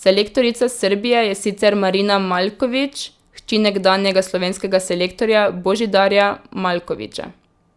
Selektorica Srbije je sicer Marina Maljković, hči nekdanjega slovenskega selektorja Božidarja Maljkovića.